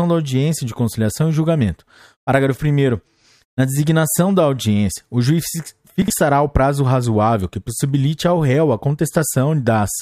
da audiência de conciliação e julgamento. Parágrafo 1. Na designação da audiência, o juiz fixará o prazo razoável que possibilite ao réu a contestação da